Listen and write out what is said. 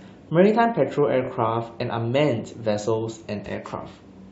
maritime patrol aircraft and unmanned vessels and aircraft